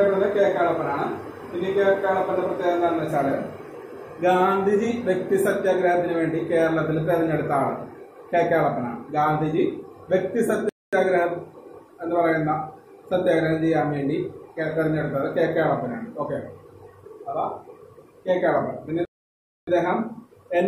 എന്നറിയപ്പെടുന്നത് കെ കാളപ്പനാണ് പിന്നെ കെ കാളപ്പന്റെ പ്രത്യേകത എന്താണെന്ന് വെച്ചാല് ഗാന്ധിജി വ്യക്തി സത്യാഗ്രഹത്തിന് വേണ്ടി കേരളത്തിൽ തെരഞ്ഞെടുത്ത ആള് കെ കാളപ്പനാണ് ഗാന്ധിജി വ്യക്തി സത്യാഗ്രഹം എന്ന് പറയുന്ന സത്യാഗ്രഹം ചെയ്യാൻ വേണ്ടി തെരഞ്ഞെടുത്തത് കെ കാളപ്പനാണ് ഓക്കെ അപ്പൊ കെ കാളപ്പൻ പിന്നെ ഇദ്ദേഹം എൻ